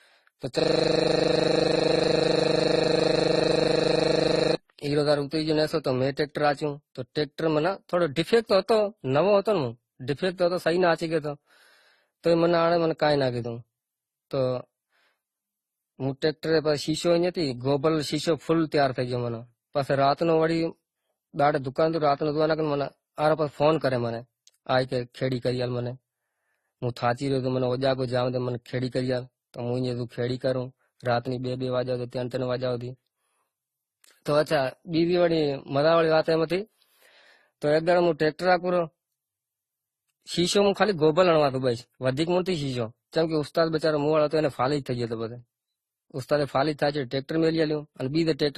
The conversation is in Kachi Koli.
تو چلو ایرو جیارے اتری گیو تو مے ٹریکٹر آچیوں۔ تو ٹیکٹر معنی ڈفیکٹ تو ہتو نوو ہتو نا موں ڈفیکٹ تو ہتو صیح نو آچی گیو تو بی آ اے منے کائیں نا کدھوں۔ تو موں ٹیکٹر پاسے شیشو ایاں تھی کوبل نے شیشو فُل تیار تھئی گیو معنی ۔ پسی رات نو وڑی ڈاڑھے دکان تو رات نا آنا کن معنی آنا پاس فون کرے منے آئے کے کھیڑی کئی ہل منے۔ ہوں تھاچی ریو تو منے او جاگو جاوں تو منے کھیڑی کریا تو موں کے منے کھیڑی کرو رات نی بے بے واجے تن تن واجا ہودی تو اچھا بیجی اولی مجا واڑی وات ایم ہتی تو ایک دان موں ٹیکٹر آکوں رو۔ شیشو ہوں گوبل ہنڑوا تو بئیش ودھیک کون تو ھئے شیشو چیم کے استا موں واڑو ہتو اینے فالج تھئی گیو تو ۔ استاد نے فالج تھئی گیو تو ہل ٹیکٹر میلیا لوں۔ ہل بی ت بی کے ٹیکٹر